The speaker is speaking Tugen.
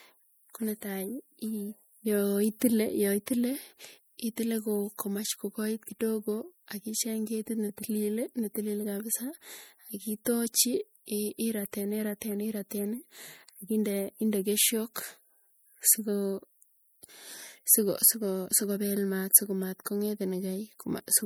konetai yaitile, yaitile itile komach kokoit kidogo. Akicheng ketit netilili ne tilil kapisa akitachi, iraten neraten irateni akinde inde keshok sikopel maat sikomaatkong'et nekai, koma